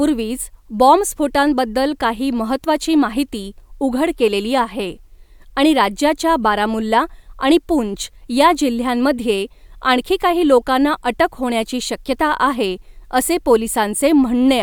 यापूर्वीच बॉम्बस्फोटांबद्दल काही महत्त्वाची माहिती उघड केलेली आहे आणि राज्याच्या बारामुल्ला आणि पूंछ या जिल्ह्यांमध्ये आणखी काही लोकांना अटक होण्याची शक्यता आहे, असे पोलिसांचे म्हणणे